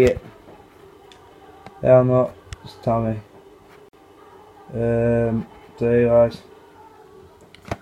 it. I'm not, it's Tommy. Um, so yeah guys